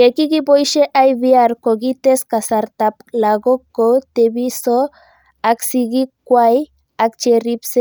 Ye kikipoishe IVR ko kites kasartab lakokkotepiso ak sigik kwai ak cheripse